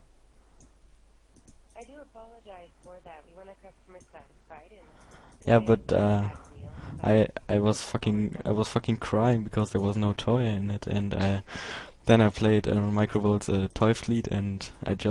I do apologize for that, we want a customer satisfied and... Yeah, but uh, I I was fucking I was fucking crying because there was no toy in it and I then I played uh, Microvolts uh, Toy Fleet and I